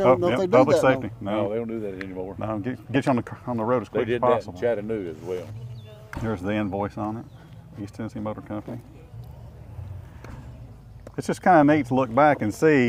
don't, oh, know if they do public that. Public safety. No. no. they don't do that anymore. No, get, get you on the on the road as quick as possible. did that in Chattanooga as well. There's the invoice on it. East Tennessee Motor Company. It's just kind of neat to look back and see